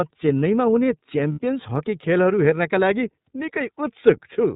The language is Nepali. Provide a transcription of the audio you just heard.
चेन्नईमा हुने च्याम्पियन्स हकी खेलहरू हेर्नका लागि निकै उत्सुक छु।